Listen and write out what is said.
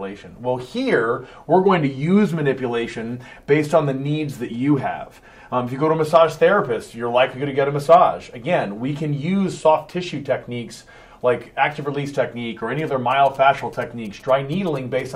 manipulation. Well, here, we're going to use manipulation based on the needs that you have. Um, if you go to a massage therapist, you're likely going to get a massage. Again, we can use soft tissue techniques like active release technique or any other myofascial techniques, dry needling based